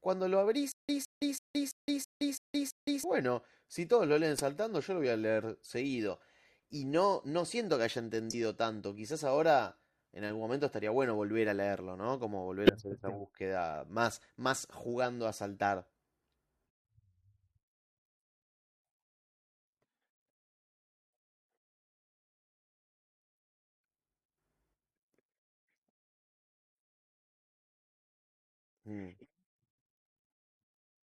cuando lo abrís bueno, si todos lo leen saltando, yo lo voy a leer seguido. Y no, no siento que haya entendido tanto. Quizás ahora, en algún momento, estaría bueno volver a leerlo, ¿no? Como volver a hacer esa búsqueda más, más jugando a saltar. Mm,